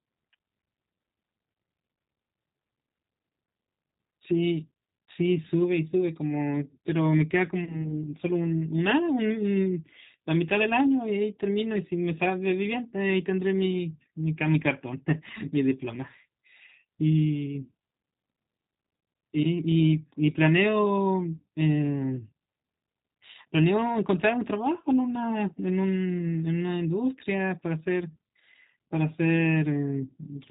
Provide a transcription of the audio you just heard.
sí, sí, sube y sube, como, pero me queda como solo un, un A, un- un- la mitad del año y ahí termino y si me sale bien, eh, ahí tendré mi, mi, ca- mi cartón, mi diploma. Y, y, y, y planeo... eh, planeo encontrar un trabajo en una, en un, en una industria para hacer, para hacer eh,